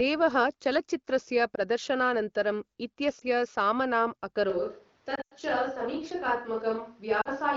देवः चलच्चित्रस्य प्रदर्शनानन्तरं इत्यस्य सामनाम् अकरोत्, तत् च समीक्षात्मकं व्यावसायिकं